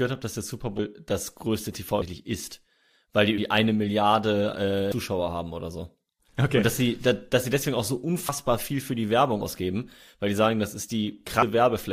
gehört habe, dass der Super Bowl das größte TV-Event tatsächlich ist, weil die irgendwie eine Milliarde Zuschauer haben oder so. Okay. Und dass sie, da, dass sie deswegen auch so unfassbar viel für die Werbung ausgeben, weil die sagen, das ist die krasseste Werbefläche,